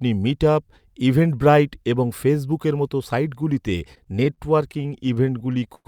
meetup, Eventbrite এবং ফেসবুকের মত সাইটগুলিতে নেটওয়ার্কিং ইভেন্টগুলি